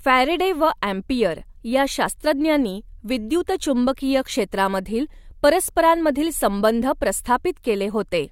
Faraday व Ampere या शास्त्रज्ञांनी विद्युतचुंबकीय क्षेत्रामधील परस्परांमधील संबंध प्रस्थापित केले होते.